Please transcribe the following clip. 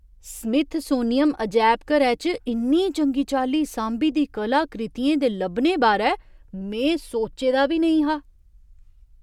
Smithsonian अजैबघरै च इन्नी चंगी चाल्ली सांभी दी कलाकृतियें दे लब्भने बारै में सोच्चे दा बी नेईं हा।